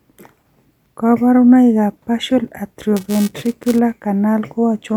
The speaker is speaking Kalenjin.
Kabarunoik ab partial atrioventricular canal ko achon?